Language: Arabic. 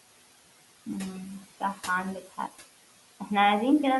امم صح عندك حق احنا عايزين كده